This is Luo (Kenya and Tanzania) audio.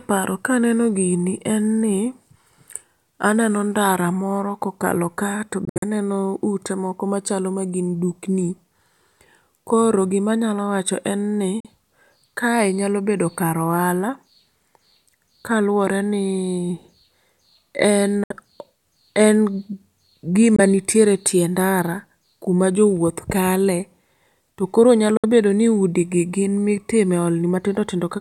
paro ka aneno gini en ni, aneno ndara moro kokalo ka to be aneno ute moko machalo magin dukni. Koro gima anyalo wacho en ni, kae nyalo bedo kar ohala. Kaluwore ni en en gima nitie e tie ndara kuma jowuoth kale. To koro nyalo bedo ni udi gi, gin ma itime ohande matindo tindo